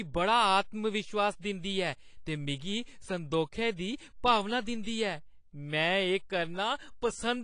बड़ा आत्मविश्वास दिंदी ऐ ते मिगी संदोखै दी भावना दिंदी ऐ। में एह् करना पसंद